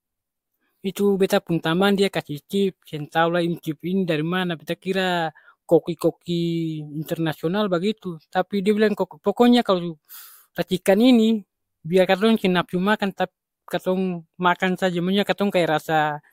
Itu beta pung tamang dia kasi cip. Seng tau lai ini cip ini darimana. Beta kira koki koki internasional bagitu, tapi dia bilang ko pokonya kalo racikan ini biar katong seng napsu makang tap katong makang saja, manya katong kaya rasa